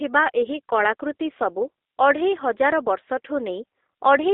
ଏହି କଳାକୃତି ସବୁ ଅଢ଼େଇହଜାର ବର୍ଷଠୁ ନେଇ